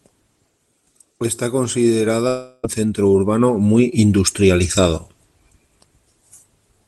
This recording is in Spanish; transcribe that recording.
Está considerada centro urbano muy industrializado.